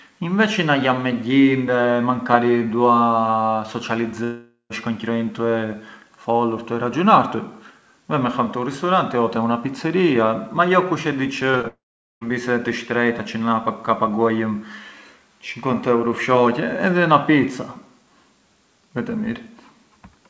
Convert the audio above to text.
vjen dopu gjellës.